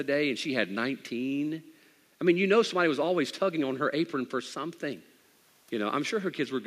day, and she had 19. I mean, you know, somebody was always tugging on her apron for something. You know, I'm sure her kids were